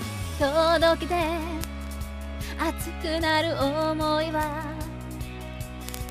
届けて熱くなる思いは